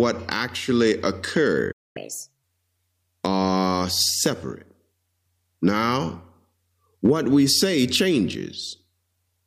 what actually occurs are separate. Now, what we say changes.